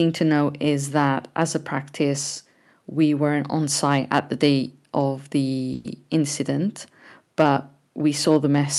thing to know is that as a practice, we weren't on site at the date of the incident, but we saw the mess